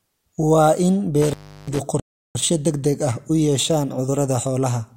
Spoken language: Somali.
Waa in qorshe degdeg ah u yeeshaan cudurrada xoolaha.